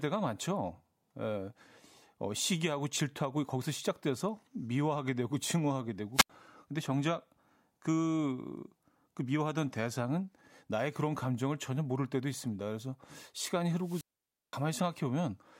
때가 많죠. 에, 예. 어, 시기하고 질투하고 거기서 시작돼서 미워하게 되고 증오하게 되고 근데 정작 그, 그 미워하던 대상은 나의 그런 감정을 전혀 모를 때도 있습니다. 그래서 시간이 흐르고 가만히 생각해 보면